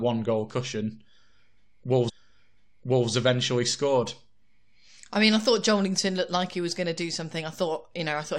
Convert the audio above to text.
one goal cushion, Wolves eventually scored. I mean, I thought Joelinton looked like he was going to do something. I thought, you know, I thought